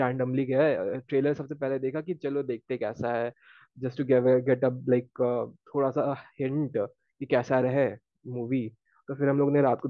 randomly गया trailer सबसे पहले देखा कि चलो देखते कैसा है just to get up like थोड़ा सा हिंट कि कैसा रहे मूवी तो फिर हम लोग ने रात को